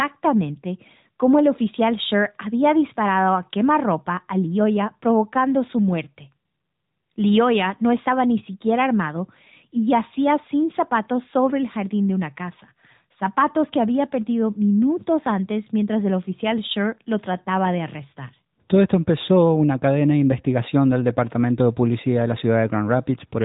exactamente cómo el oficial Sher había disparado a quemarropa a Lioya provocando su muerte. Lioya no estaba ni siquiera armado y yacía sin zapatos sobre el jardín de una casa, zapatos que había perdido minutos antes mientras el oficial Sher lo trataba de arrestar. Todo esto empezó una cadena de investigación del Departamento de Policía de la ciudad de Grand Rapids por